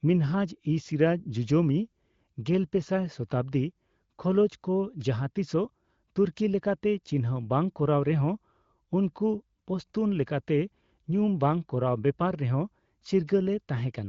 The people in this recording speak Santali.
ᱢᱤᱱᱦᱟᱡᱼᱤᱼᱥᱤᱨᱟᱡ ᱡᱩᱡᱡᱚᱢᱤ(ᱜᱮᱞᱯᱮᱥᱟᱭ ᱥᱚᱛᱟᱵᱫᱤ) ᱠᱷᱚᱞᱚᱡ ᱠᱚ ᱡᱟᱦᱟᱸ ᱛᱤᱥ ᱦᱚᱸ ᱛᱩᱨᱠᱤ ᱞᱮᱠᱟᱛᱮ ᱪᱤᱱᱦᱟᱹ ᱵᱟᱝ ᱠᱚᱨᱟᱣ ᱨᱮᱦᱚᱸ ᱩᱱᱠᱩ ᱯᱚᱥᱛᱩᱱ ᱞᱮᱠᱟᱛᱮ ᱧᱩᱢ ᱵᱟᱝ ᱠᱚᱨᱟᱣ ᱵᱮᱯᱟᱨ ᱨᱮᱦᱚᱸ ᱪᱤᱨᱜᱟᱹᱞ ᱮ ᱛᱟᱦᱮᱸ ᱠᱟᱱᱟ